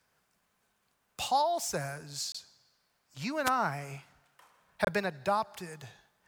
Paul says, You and I have been adopted